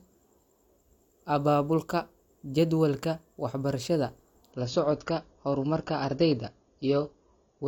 abaabulka jadwalka waxbarashada, la socodka horumarka ardayda, iyo